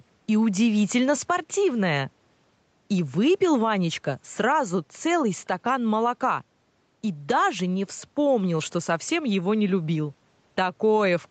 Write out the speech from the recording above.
и удивительно спортивная. И выпил Ванечка сразу целый стакан молока и даже не вспомнил, что совсем его не любил. Такое